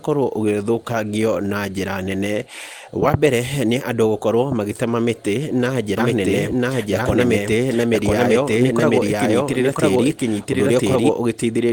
ũgĩthũkangio na njĩra nene. Wa mbere nĩ andũ gũkorwo magĩtema mĩtĩ na njĩra nene, kuona mĩtĩ na mĩri yayo nĩ ĩkoragwo ĩkĩnyitĩrĩra tĩĩri. Ũndũ ũrĩa ũkoragwo ũgĩteithĩrĩria